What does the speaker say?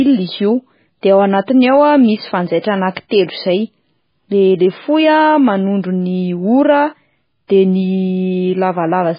pile izy io, de ao anatiny ao misy fanjaitra anankitelo zay, de le fohy a manondro ny ora de ny lavalava